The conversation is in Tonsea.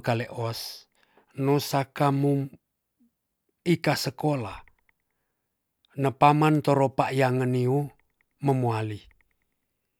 makale os nusa kamu ika sekolah nepaman toropayangan niwu memuali